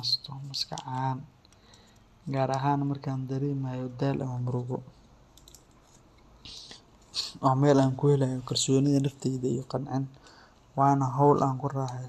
waa meel aan ka